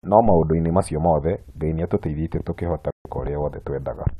No maũndũ-inĩ macio mothe, Ngai nĩatũteithĩtie tũkĩhota gwĩka ũrĩa wothe twendaga.